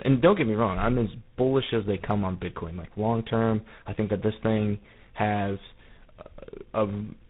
And don't get me wrong, I'm as bullish as they come on Bitcoin. Like long term, I think that this thing has a, a